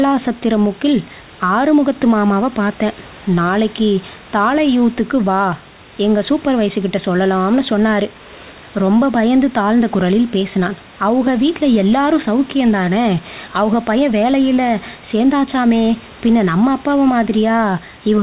சத்திரமுக்கில் ஆறுமுகத்து மாமாவை பார்த்தேன் நாளைக்கு தாளை யூத்துக்கு வா எங்கள் சூப்பர்வைஸுக்கிட்ட சொல்லலாம்னு சொன்னார் ரொம்ப பயந்து தாழ்ந்த குரலில் பேசினான் அவங்க வீட்டில் எல்லாரும் சௌக்கியந்தானே அவங்க பையன் வேலையில் சேர்ந்தாச்சாமே பின்ன நம்ம அப்பாவை மாதிரியா